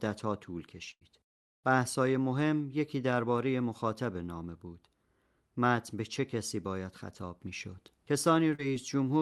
مدتها طول کشید بحثای مهم یکی درباره مخاطب نامه بود متن به چه کسی باید خطاب میشد کسانی رئیس جمهور